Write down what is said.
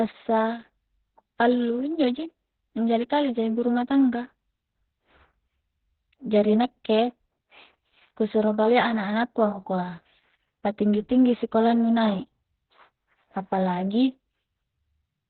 sassa, a pallu injo ji anjari kale ja ibu rumah tangga jari nakke ku suro kalia anak-anakku angkua patinggi-tinggi sikolannu naik apalagi